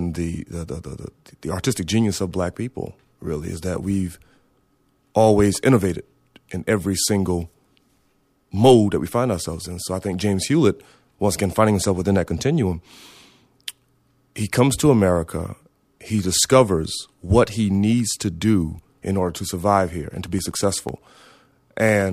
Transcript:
the the, the the, the artistic genius of Black people. Really, is that we've always innovated in every single mode that we find ourselves in. So I think James Hewlett, once again, finding himself within that continuum he comes to America, he discovers what he needs to do in order to survive here and to be successful. And